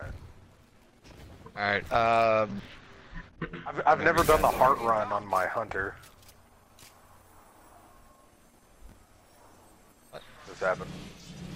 right. Um, I've I've never done the heart run on my hunter. What just happened?